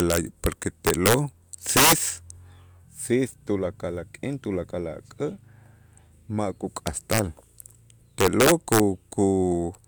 lay porque te'lo' siis, siis tulakal a' k'in, tulakal ak'ä' ma' kuk'astal te'lo' ku- ku-